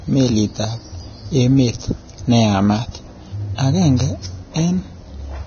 melitab emet ne Yamat agenge en